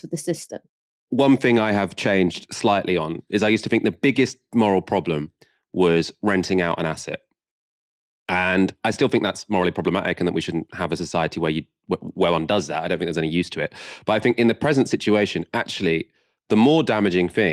with the system one thing i have changed slightly on is i used to think the biggest moral problem was renting out an asset and I still think that's morally problematic and that we shouldn't have a society where you where one does that. I don't think there's any use to it. But I think in the present situation, actually, the more damaging thing